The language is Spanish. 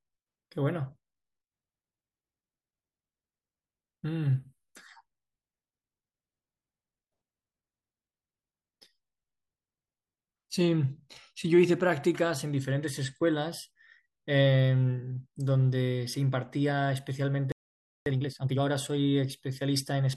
qué bueno. Mm, Sí, sí, yo hice prácticas en diferentes escuelas em, donde se impartía especialmente el inglés, aunque yo ahora soy especialista en